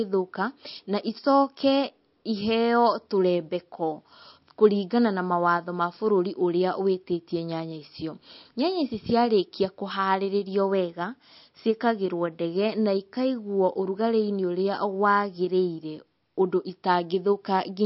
itangĩthũka na icoke iheywo tũrembeko kũringana na mawatho ma bũrũri ũrĩa wĩtĩtie nyanya icio. Nyanya ici ciarĩkia kũharĩrĩrio wega, ciĩkagĩrwo ndege na ikaigwo ũrugarĩ-inĩ ũrĩa wagĩrĩire ũndũ itangĩthũka